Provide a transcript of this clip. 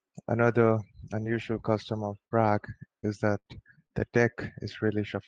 Another unusual custom of Brag is that the deck is rarely shuffled.